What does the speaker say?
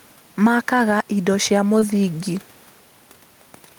Makaga indo cia mũthingi